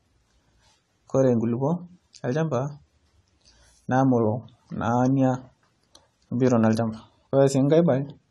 kore inkulupo elchamba naaa melo naa inia bioton elchamba. Ore sii enkae